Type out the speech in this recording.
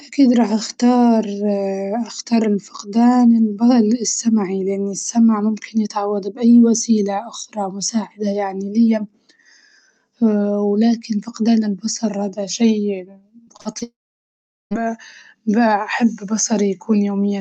أكيد راح أختار أختار الفقدان الب- السمع لأن السمع ممكن يتعوض بأي وسيلة أخرى مساعدة يعني ليا ولكن فقدان البصر هدا شي خطير ب- بحب بصري يكون يومياً